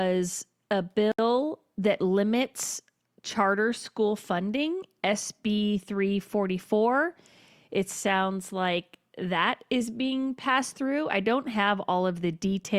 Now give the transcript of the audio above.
was a bill that limits charter school funding, SB 344. It sounds like that is being passed through. I don't have all of the details,